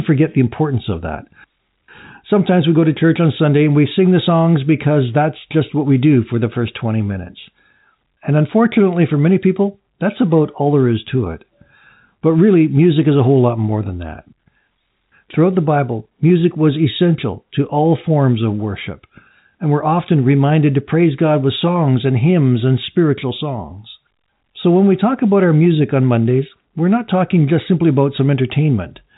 forget the importance of that. Sometimes we go to church on Sunday and we sing the songs because that's just what we do for the first 20 minutes. And unfortunately for many people, that's about all there is to it. But really, music is a whole lot more than that. Throughout the Bible, music was essential to all forms of worship, and we're often reminded to praise God with songs and hymns and spiritual songs. So when we talk about our music on Mondays, we're not talking just simply about some entertainment.